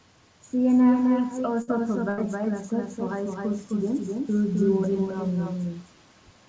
Siena Heights also provides classes for high school students through dual enrollment.